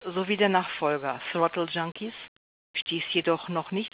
sowie der Nachfolger "Throttle Junkies", stieß jedoch noch nicht